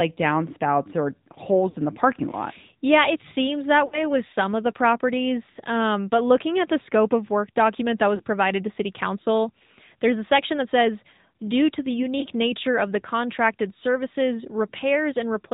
like downspouts or holes in the parking lot. Yeah, it seems that with some of the properties. Um, but looking at the scope of work document that was provided to City Council, there's a section that says Due to the unique nature of the contracted services, repairs and